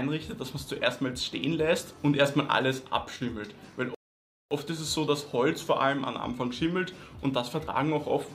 einrichtet, dass man es zuerst mal stehen lässt und erstmal alles abschimmelt. Weil oft ist es so, dass Holz vor allem am Anfang schimmelt und das vertragen auch oft